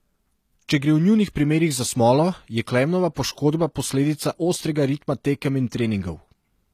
Če gre v njunih primerih za smolo, je Klemnova poškodba posledica ostrega ritma tekem in treningov.